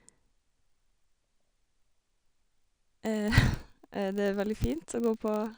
Det er veldig fint å gå på